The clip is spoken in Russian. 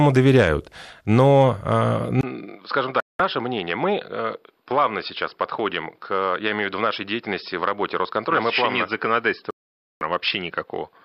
доверяют. Но, а, скажем так, наше мнение, мы э, плавно сейчас подходим к, я имею в виду в нашей деятельности, в работе Росконтроля. У нас мы еще плавно... нет законодательства вообще никакого.